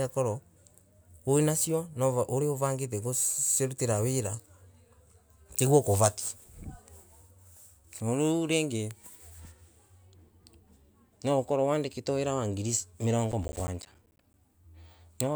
igakorowo winacio kana uria urangite kuirutira wira. tiguo kuvatie. No ru ringi nookorwe wandiktwe wira na ngiri mirongo mugwanja